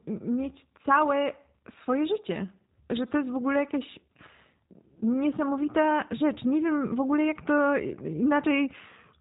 mieć całe swoje życie. Że to jest w ogóle jakaś niesamowita rzecz. Nie wiem w ogóle, jak to inaczej